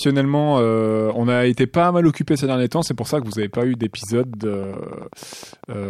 exceptionnellement, on a été pas mal occupé ces derniers temps. C'est pour ça que vous n'avez pas eu d'épisode